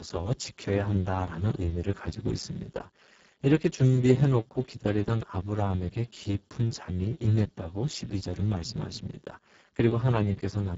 내어서 지켜야 한다라는 의미를 가지고 있습니다. 이렇게 준비해 놓고 기다리던 아브라함에게 깊은 잠이 임했다고 12절은 말씀하십니다. 그리고 하나님께서